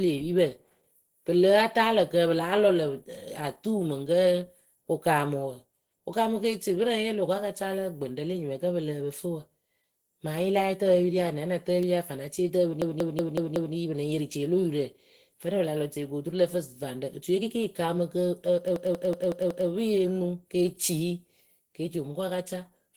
lë epipǝ pɨ láa taa lǝ̈ kǝǝwǝ pɨ láa lɔ lǝ̈ atuu mɨŋ kǝ́ wɨ kaamɨ wǝ wɨ kaamɨ ke ci pɨrǝnye o loh ko a ka caa lǝ gbɨŋrǝ le enyipǝ lǝ kǝ pɨ lǝ pɨ fɨ wǝ Mɨŋ ayɩlayɩtǝpǝ wǝ́ pɨ ri anianiatǝpǝ wǝ́ pɨ ri afanacɩyeetǝpǝ wǝ́ pɨ ri pɨ lɨŋ yɩrɩ tie lo yurǝ vǝ́ nɨŋ pɨ la lɔ tieyǝ ko oturu lǝ fɨ vaŋrǝ otuye kɩɩkɩ yɨ kaamɨ kɨ ǝ ǝ pɨ yɨ onuŋ ke eci yɨ kɨ eci omɨ ko a ka caa